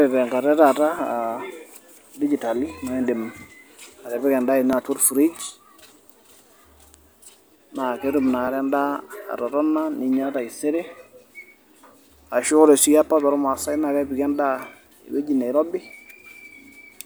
teng'ata etaata aa dijital naa eedim atipika endaa ino atua orfirij, naa ketum Ina Kata endaa atotona ninya taisere, ashu ore sii apa toolmasae naa nepiki endaa ewueji neirobi